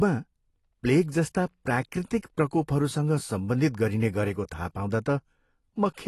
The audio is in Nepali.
प्लेग जस्ता प्राकृतिक प्रकोपहरूसँग सम्बन्धित गरिने गरेको थाहा पाउँदा त म